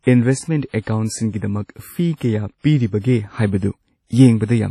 investment ꯑꯦꯀꯥꯎꯟꯠꯁꯤꯡꯒꯤꯗꯃꯛ fee ꯀꯌꯥ ꯄꯤꯔꯤꯕꯒꯦ ꯍꯥꯏꯕꯗꯨ ꯌꯦꯡꯕꯗ